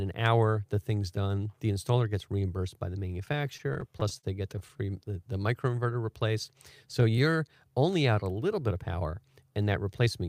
an hour, the thing's done. The installer gets reimbursed by the manufacturer, plus they get the, free, the, the microinverter replaced. So you're only out a little bit of power, and that replacement